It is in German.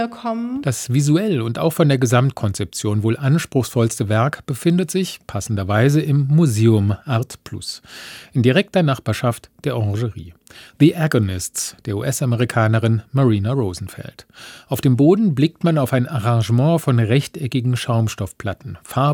wiederkommen. Das visuell und und auch von der Gesamtkonzeption wohl anspruchsvollste Werk befindet sich passenderweise im Museum Art Plus, in direkter Nachbarschaft der Orangerie. The Agonists der US-Amerikanerin Marina Rosenfeld. Auf dem Boden blickt man auf ein Arrangement von rechteckigen Schaumstoffplatten, farbige